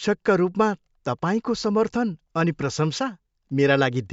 शिक्षकका रूपमा तपाईँको समर्थन अनि प्रशंसा मेरा लागि